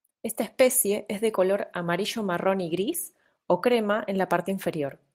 Esta especie es de color amarillo-marrón y gris o crema en la parte inferior.